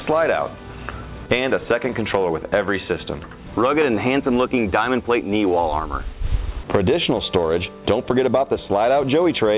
slide out, and a second controller with every system. Rugged and handsome looking diamond plate knee wall armor. For additional storage, don't forget about the slide out Joey tray,